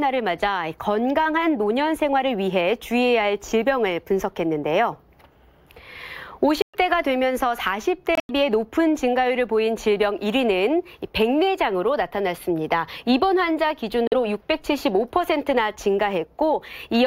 맞아 건강한 노년 생활을 위해 주의해야 할 질병을 분석했는데요. 50대가 되면서 40대에 비해 높은 증가율을 보인 질병 1위는 백내장으로 나타났습니다. 입원 환자 기준으로 675%나 증가했고 이어